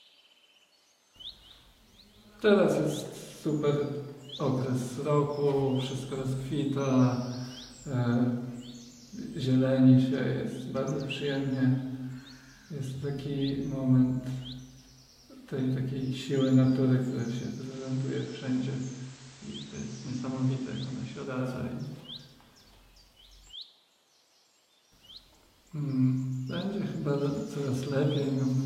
Teraz jest super okres roku, wszystko rozkwita, yy, e, zieleni się, jest bardzo przyjemnie. Jest taki moment tej takiej siły natury, która się prezentuje wszędzie. I to jest niesamowite, jak ona się odwraca. Hmm, będzie chyba coraz lepiej, mam